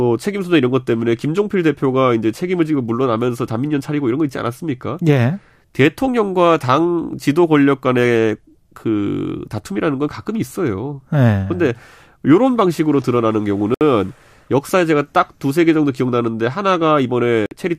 또 책임 소재 이런 것 때문에 김종필 대표가 이제 책임을 지고 물러나면서 자민련 차리고 이런 거 있지 않았습니까? 예. 대통령과 당 지도 권력 간의 그 다툼이라는 건 가끔 있어요. 예. 근데 요런 방식으로 드러나는 경우는 역사에 제가 딱 두세 개 정도 기억나는데 하나가 이번에